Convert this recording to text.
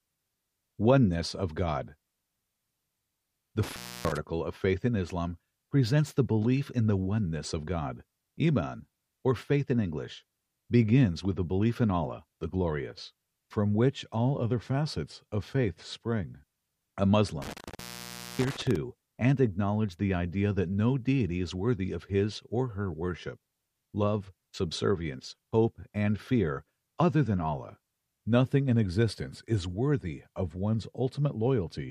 Oneness of God. The article of faith in Islam presents the belief in the oneness of God. Iman, or faith in English, begins with the belief in Allah, the Glorious, from which all other facets of faith spring. A Muslim to and acknowledge the idea that no deity is worthy of his or her worship, love, subservience, hope, and fear other than Allah Nothing in existence is worthy of one's ultimate loyalty